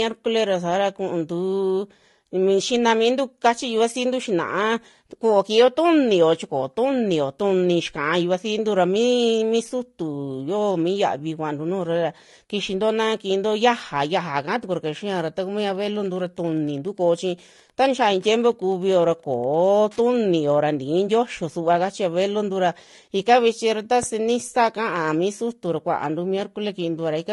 miercole ra saara kuuntu mi xinamintu kachi yuvasintu xina'a, kuuo xiiyo tuniyo chi ko'o tunio, tuni xikaa yuvasintu ra mii, mi suutu yio mi yavi kuantu nujura ra, kixinto na kiinto xiaja, xiaja kaa tukura ka xiaa ra takumi abuelontu ra tunintu koo chi ta nixaa i'i tiempo kuvio ra koo tunio ra tikii tioxio suba kachi abuelontu ra ika vichi ra taa ceniza kaa mi sutu ra kuantu miercole kiintua ra ika